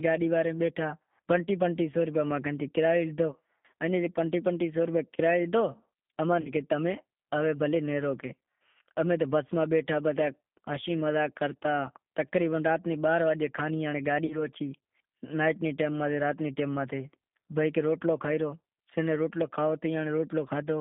کرے ریا کوئی بوتلوں لائے ریا، بوتلوں امیں